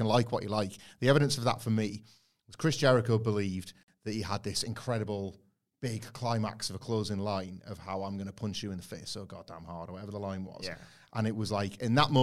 like what you like, the evidence of that for me was Chris Jericho believed that he had this incredible big climax of a closing line of how I'm going to punch you in the face so goddamn hard or whatever the line was. Yeah. And it was like in that